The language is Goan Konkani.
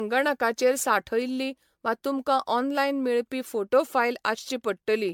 संगणकाचेर सांठयल्ली वा तुमकां ऑनलायन मेळपी फोटो फायल आसची पडटली.